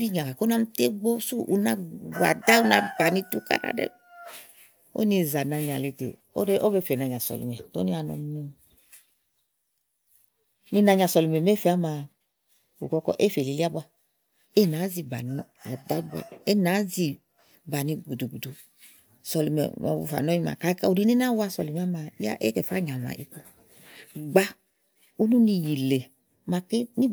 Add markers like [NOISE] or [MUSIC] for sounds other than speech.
nyàa gàké u na mi to igbo súù u na bù ádá u na na bàni tukáɖá ɖɛ́ŋúú. úni ìyìzà le nàanyà tè ówó befè nàanyà sɔ̀lìmè ètè úni wa nɔmi ni ni nàanyà sɔ̀lìmè màa éè fè ámi maa, ù kɔ kɔ ée fè lili ábua, é nàáá zi bàni [NOISE] àdá bua, é nàáá zi bàni gbùdù gbùdùù sɔ̀lìmè màa ɔmi fà nɛ̀ ányi maa ù ɖi ní í nà wa sɔ̀lìmè àámi maa yá é kɛ fá nyàmà li. Gbàa, úni uni yìlè màaké níì